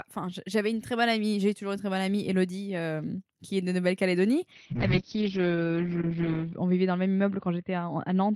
Enfin, j'avais une très bonne amie, j'ai toujours une très bonne amie, Elodie, euh, qui est de Nouvelle-Calédonie, mhm. avec qui je, je, je, on vivait dans le même immeuble quand j'étais à, Nantes.